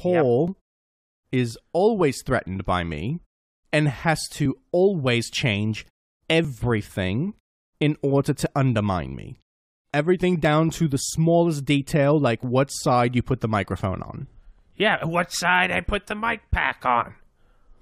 Paul yep is always threatened by me and has to always change everything in order to undermine me. Everything down to the smallest detail, like what side you put the microphone on. Yeah, what side I put the mic pack on.